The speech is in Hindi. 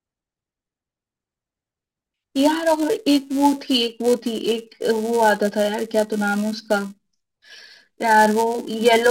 यार और एक वो थी एक वो थी एक वो आता था यार क्या तो नाम है उसका यार वो येलो